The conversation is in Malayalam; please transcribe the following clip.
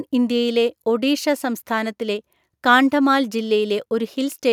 ഇന്ത്യയിലെ ഒഡീഷ സംസ്ഥാനത്തിലെ കാണ്ഡമാൽ ജില്ലയിലെ ഒരു ഹിൽ